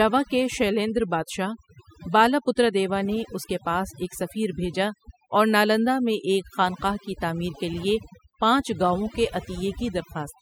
جاوا کے شیلیندر بادشاہ بالاپتر دیوا نے اس کے پاس ایک سفیر بھیجا اور نالندا میں ایک خانقاہ کی تعمیر کے لیے پانچ گاؤوں کے عطیے کی درخواست